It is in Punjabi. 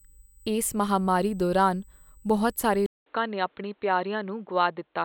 ਇਸ ਮਹਾਂਮਾਰੀ ਦੌਰਾਨ ਬਹੁਤ ਸਾਰੇ ਲੋਕਾਂ ਨੇ ਆਪਣੇ ਪਿਆਰਿਆ ਨੂੰ ਗੁਆ ਦਿੱਤਾ